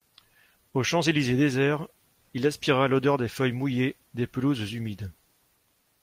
Aux Champs-Elysées déserts, il aspira l'odeur des feuilles mouillées, des pelouses humides.